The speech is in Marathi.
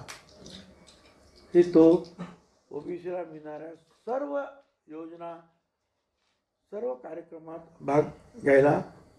की तो ओबीसीला मिळणाऱ्या सर्व योजना सर्व कार्यक्रमात भाग घ्यायला